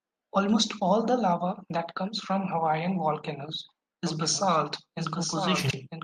Almost all lava that comes from Hawaiian volcanoes is basalt in composition.